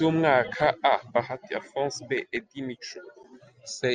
w’umwaka a Bahati Alphonse b Eddie Mico c